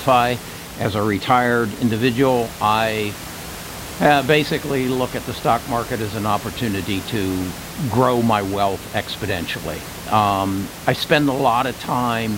As a retired individual, I uh, basically look at the stock market as an opportunity to grow my wealth exponentially. Um, I spend a lot of time